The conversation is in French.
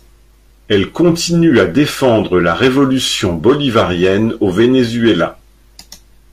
Elle continue à défendre la révolution bolivarienne au Venezuela.